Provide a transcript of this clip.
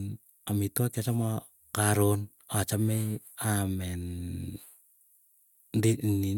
amitwagik cha chamee garon achame amm ndisik nini